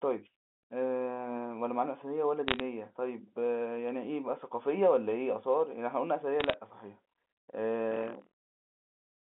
طيب آه ولا معالم أثرية ولا دينية طيب آه يعني إيه بقى ثقافية ولا إيه آثار يعني احنا قلنا أثرية لأ صحيح آه